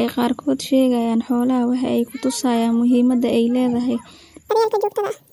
ay qaarkood ka sheegaan xoolahooda waxa ay ku tusaysaa muhiimadda ay leedahay daryeelka joogtada ah.